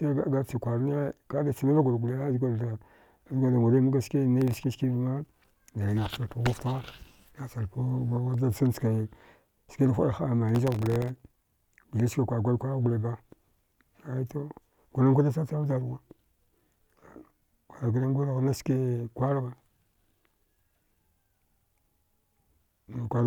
che chkwarne a kadachnava gur gole azgurga mgurimga ske ni skiskivama chan-nchke skida huɗihaɗa maniw zgha gole niska kwarguri kwragh goliba ato ghurankwada chachama vjarghuwa kwarguringuragh nachski kwargha